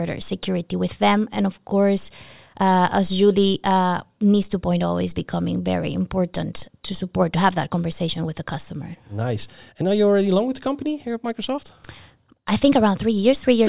further security with them. And of course, uh, as Julie uh, NIS 2.0 is becoming very important to support, to have that conversation with the customer. Nice. And are you already long with the company here at Microsoft? I think around three years, three years